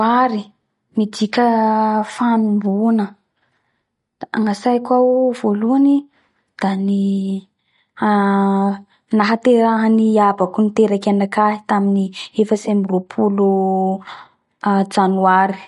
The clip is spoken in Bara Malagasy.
janoary iaho da midika ho fiantomboha io agnamiko; vola ny fiatomboha satria amignio aby ny fiatoamboany raha iaby iaby; fiantombohany ny tao io aby da gnatsaiko ao voalohany da ny nahaterahany abako babako babako niteraky anakahy